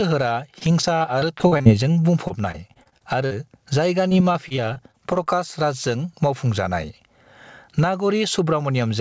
सोहोरआ हिंसा आरो थगायनायजों बुंफबनाय आरो जायगानि माफिया प्रकाश राजजों मावफुंजानाय नाग'री सुब्रमण्यमजों